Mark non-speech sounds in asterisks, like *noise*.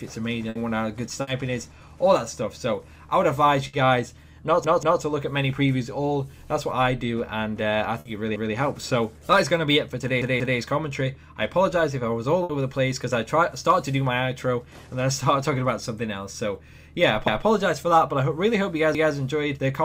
it's amazing. I wonder how good sniping is. All that stuff. So I would advise you guys not to look at many previews at all. That's what I do, and uh, I think it really helps. So that is going to be it for today's commentary. I apologize if I was all over the place because I try start to do my outro and then I *laughs* started talking about something else. So yeah, I apologize for that, but I ho really hope you guys enjoyed the